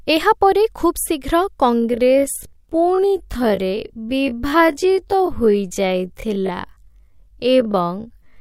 ଏହା ପରେ ଖୁବ୍ ଶୀଘ୍ର, କଂଗ୍ରେସ ପୁଣିଥରେ ବିଭାଜିତ ହୋଇଯାଇଥିଲା ଏବଂ